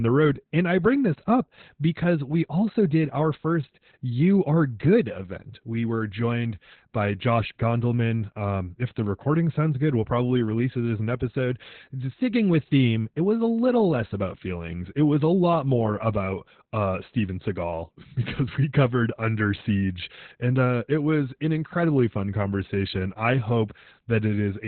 the road. And I bring this up because we also did our first You Are Good event. We were joined by Josh Gondelman. Um, if the recording sounds good, we'll probably release it as an episode. Sticking with theme, it was a little less about feelings, it was a lot more about uh, Steven Seagal because we covered Under Siege. And uh, it was an incredibly fun conversation. I hope that it is a